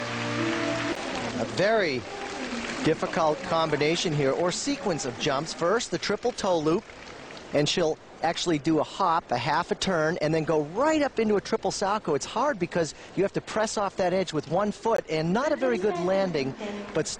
A very difficult combination here, or sequence of jumps. First, the triple toe loop, and she'll actually do a hop, a half a turn, and then go right up into a triple Salchow. It's hard because you have to press off that edge with one foot and not a very good landing, but